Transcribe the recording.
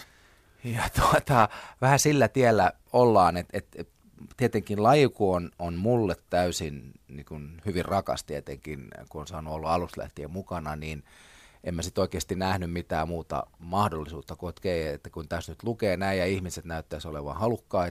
ja tuota, vähän sillä tiellä ollaan, että et, et, tietenkin laiku on, on mulle täysin niin kuin hyvin rakas tietenkin, kun on ollut olla alusta lähtien mukana, niin en mä sitten oikeasti nähnyt mitään muuta mahdollisuutta kuin, että kun tässä nyt lukee näin ja ihmiset näyttäisi olevan halukkaita,